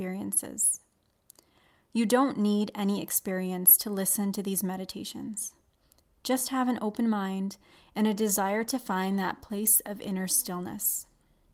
experiences. You don't need any experience to listen to these meditations. Just have an open mind and a desire to find that place of inner stillness.